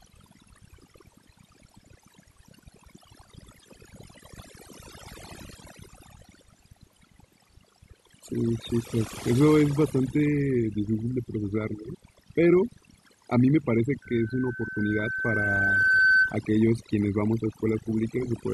Sí, chispas. Eso es bastante difícil de procesar, ¿no? Pero a mí me parece que es una oportunidad para aquellos quienes vamos a escuelas públicas de poder